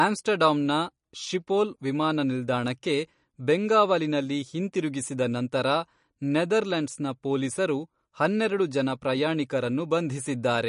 ಆಮ್ಸ್ಟರ್ಡ್ಯಾಮ್ನ Schiphol ವಿಮಾನ ನಿಲ್ದಾಣಕ್ಕೆ ಬೆಂಗಾವಲಿನಲ್ಲಿ ಹಿಂತಿರುಗಿಸಿದ ನಂತರ ನೆದರ್ಲೆಂಡ್ಸ್ನ ಪೊಲೀಸರು ಹನ್ನೆರಡು ಜನ ಪ್ರಯಾಣಿಕರನ್ನು ಬಂಧಿಸಿದ್ದಾರೆ.